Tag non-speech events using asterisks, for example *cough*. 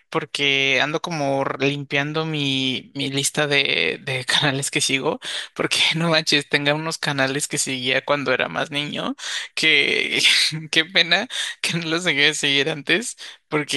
porque ando como limpiando mi, mi lista de, de *laughs* canales que sigo, porque *laughs* no manches, tenga unos canales que seguía cuando era más niño, que *laughs* qué pena que no los dejé de seguir antes. Porque